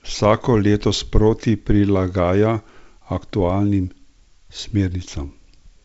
vsako leto sproti prilagaja aktualnim smernicam?